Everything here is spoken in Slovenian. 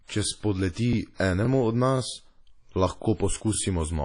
Če spodleti enemu od nas, lahko poskusimo